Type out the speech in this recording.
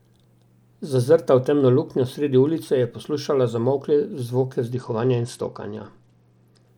Zazrta v temno luknjo sredi ulice je poslušala zamolkle zvoke vzdihovanja in stokanja.